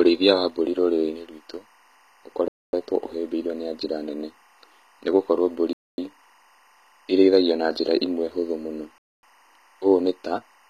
Ũrĩthia wa Mbũri rũrĩrĩ-inĩ rwitũ, ũkoretwo ũhĩmbĩirio na njĩra nene. Nĩgũkorwo Mbũri, irĩithagio na njĩra ĩmwe hũthũ mũno. Ũũ nĩ ta,